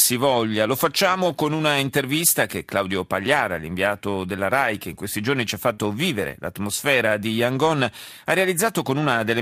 si voglia. Lo facciamo con una intervista che Claudio Pagliara, l'inviato della RAI, che in questi giorni ci ha fatto vivere l'atmosfera di Yangon, ha realizzato con una delle